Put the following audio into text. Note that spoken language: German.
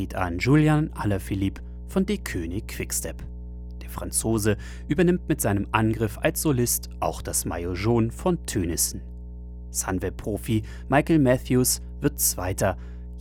geht an Julian Alaphilippe von De König Quickstep. Der Franzose übernimmt mit seinem Angriff als Solist auch das Maillot jaune von Tönissen. Sunweb-Profi Michael Matthews wird Zweiter,